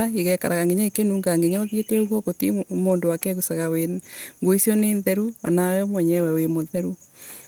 egakaraga nginya ikinunganga, nginya uthiete uguo mundu wi, nguo icio ni ntheru anawe mwenyewe wi mutheru.